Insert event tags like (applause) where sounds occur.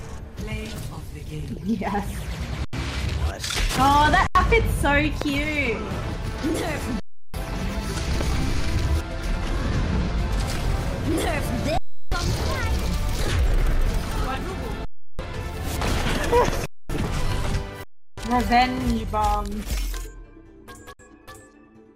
Play of the game. Yes. Oh, that outfit's so cute. Nerf Nerf this. Quadruple kill. (laughs) Revenge bombs.